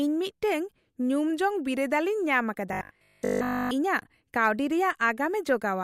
ᱤᱧ ᱢᱤᱫᱴᱟᱝ ᱧᱩᱢᱡᱚᱝ ᱵᱤᱨᱟᱹᱫᱟᱹᱞᱤᱧ ᱧᱟᱢ ᱟᱠᱟᱫᱟ ᱡᱟᱦᱟᱸᱫᱚ ᱤᱧᱟᱹᱜ ᱠᱟᱹᱣᱰᱤ ᱨᱮᱭᱟᱜ ᱟᱜᱟᱢᱮ ᱡᱚᱜᱟᱣᱟ